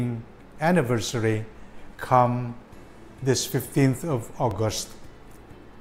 anniversary come this 15th of August